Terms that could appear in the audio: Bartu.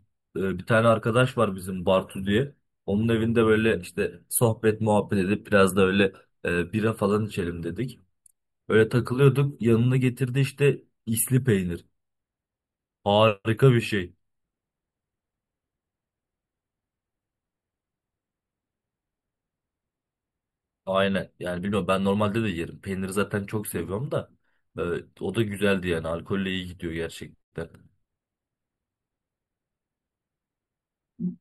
e, bir tane arkadaş var bizim Bartu diye. Onun evinde böyle işte sohbet muhabbet edip biraz da öyle e, bira falan içelim dedik. Öyle takılıyorduk. Yanına getirdi işte isli peynir. Harika bir şey. Aynen. Yani bilmiyorum ben normalde de yerim. Peyniri zaten çok seviyorum da. e, o da güzeldi yani. Alkolle iyi gidiyor gerçekten.